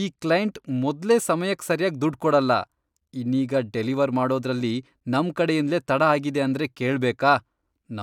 ಈ ಕ್ಲೈಂಟ್ ಮೊದ್ಲೇ ಸಮಯಕ್ ಸರ್ಯಾಗ್ ದುಡ್ಡ್ ಕೊಡಲ್ಲ, ಇನ್ನೀಗ ಡೆಲಿವರ್ ಮಾಡೋದ್ರಲ್ಲಿ ನಮ್ಕಡೆಯಿಂದ್ಲೇ ತಡ ಆಗಿದೆ ಅಂದ್ರೆ ಕೇಳ್ಬೇಕಾ,